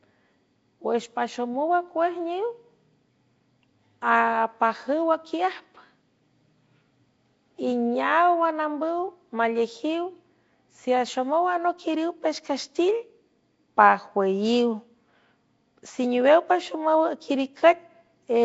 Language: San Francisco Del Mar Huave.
wüx paxomüw acuej niw apajüw aquiejp y neaw anambüw malejiw seaxomüw anoiiriw pexcaxtil pajuüyiw siniwew paxomüw quiricüec